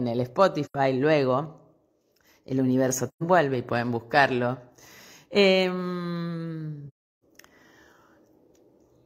el Spotify luego. El universo envuelve y pueden buscarlo. Em,